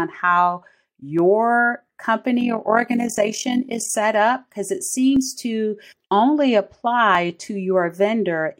how your company or organization is set up because it seems to only apply to your vendor